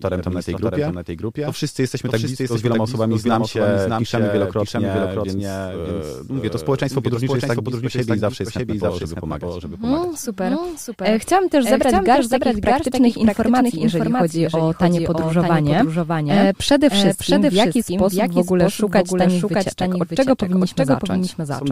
i administratorem tam na tej grupie to wszyscy jesteśmy tak blisko, z wieloma osobami znam się, piszemy wielokrotnie, więc yy, mówię, to społeczeństwo podróżnicze jest tak blisko siebie i zawsze jest chętne, po, żeby pomagać. Mhm, super. E, chciałam też zebrać garść takich praktycznych informacji, jeżeli chodzi o tanie podróżowanie. E, przede wszystkim, w jaki sposób w ogóle szukać tanich wycieczek? Od czego powinniśmy zacząć?